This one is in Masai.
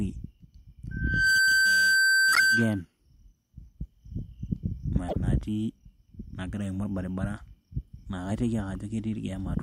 orgem natii nagira aimu orbaribara naa kaiteki ake ajo ketii irgem